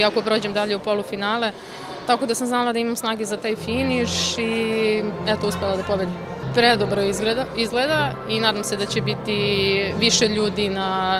ako prođem dalje u polufinale. Tako da sam znala da imam snage za taj finiš i eto, uspela da pobedim predobro izgleda, izgleda i nadam se da će biti više ljudi na,